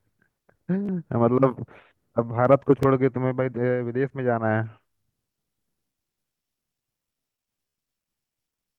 मतलब अब भारत को छोड़ के तुम्हें भाई दे- विदेश में जाना है